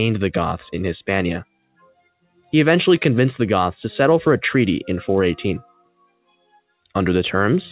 the Goths in Hispania. He eventually convinced the Goths to settle for a treaty in 418. Under the terms,